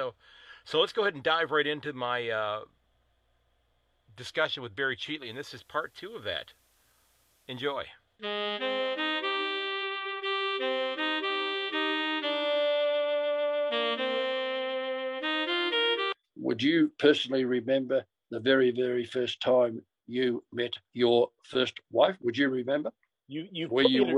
so. So let's go ahead and dive right into my discussion with Barry Cheatley, and this is part two of that. Enjoy. Would you personally remember the very, very first time you met your first wife? Would you remember? You you where you were?